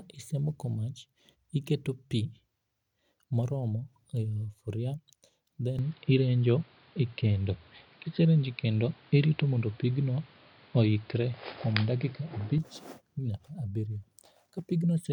isemoko mach iketo pii moromo e sufria then irenjo e kendo. Kiserenjo e kendo irito mondo pigno oikre, kuom dakika abich nyaka abirio, ka pigno